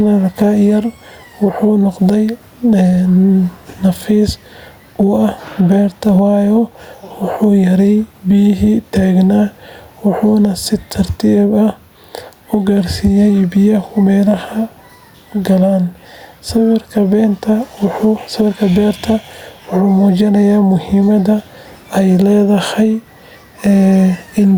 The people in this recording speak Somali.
Kanaalkaas yar wuxuu noqday nafis u ah beerta, waayo wuxuu yareeyay biyihii taagnaa, wuxuuna si tartiib ah u gaarsiiyay biyaha meelaha qalalan. Sawirka beertan wuxuu muujinayaa muhiimadda ay leedahay in